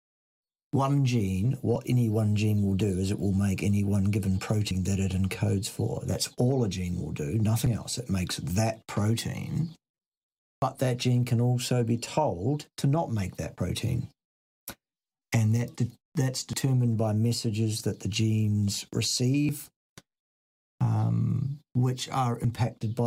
one gene, what any one gene will do is it will make any one given protein that it encodes for. That's all a gene will do, nothing else. It makes that protein. But that gene can also be told to not make that protein. And that de that's determined by messages that the genes receive, um, which are impacted by